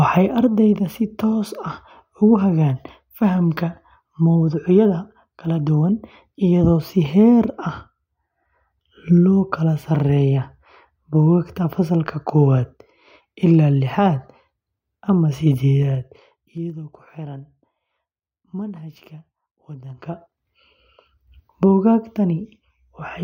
Waxay ardayda si toos ah ugu hagaan fahamka mowduucyada kala duwan iyadoo si heerar ah loo kala saaray buugaagta fasalka koowaad ilaa liixaad ama sidedhaad, iyadoo ku xiran manhajka waddanka. Buugaagtani waxay